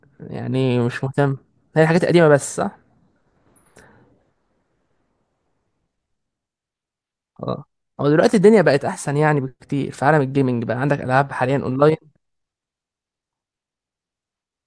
يعني مش مهتم هي الحاجات القديمة بس صح اه هو دلوقتي الدنيا بقت احسن يعني بكتير في عالم الجيمنج بقى عندك العاب حاليا اونلاين